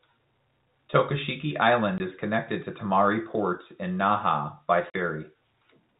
Tokashiki Island is connected to Tomari Port in Naha by ferry.